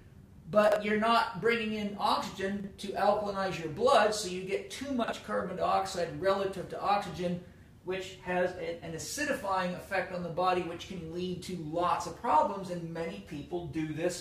but you're not bringing in oxygen to alkalinize your blood, so you get too much carbon dioxide relative to oxygen, which has an acidifying effect on the body, which can lead to lots of problems. And many people do this